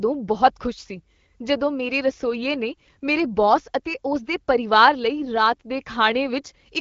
ਉਦੋਂ ਬਹੁਤ ਖੁਸ਼ ਸੀ ਜਦੋਂ ਮੇਰੇ ਰਸੋਈਏ ਨੇ ਮੇਰੇ ਬੌਸ ਅਤੇ ਉਸ ਦੇ ਪਰਿਵਾਰ ਲਈ ਰਾਤ ਦੇ ਖਾਣੇ ਵਿਚ ਇੱਕ